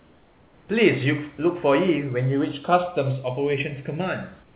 please look for Yee when you reach Customs Operations Command